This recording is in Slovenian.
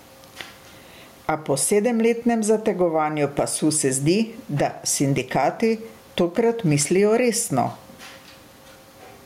A po sedemletnem zategovanju pasu se zdi, da sindikati tokrat mislijo resno.